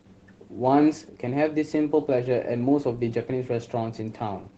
ones can have this simple pleasure at most of the Japanese restaurants in town